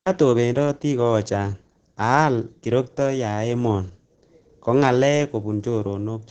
Makaat obendoti koochang akial kirokto ya emoni .Kongalek kobun choronok